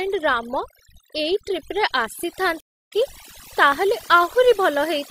Friend, Ram, ଏଇ ଟ୍ରିପ୍‌ରେ ଆସିଥାଆନ୍ତା କି। ତା'ହେଲେ ଆହୁରି ଭଲ